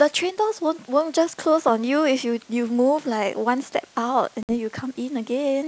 the train don't won't won't just close on you if you you move like one step out and you come in again